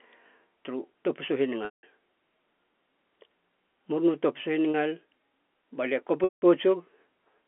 turu topisa u hiningal. Muruna turu topisa u hiningal. balie kopus poutsig